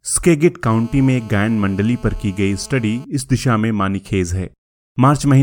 स्केगिट county में गायन मंडली पर की गई स्टडी इस दिशा में मानी खेज है मार्च महीने